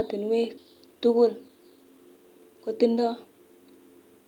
emotinwek tugul kotindoo